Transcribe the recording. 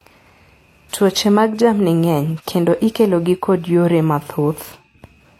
Tuoche mag jamni ng'eny kendo ikelogi kod yore mathoth.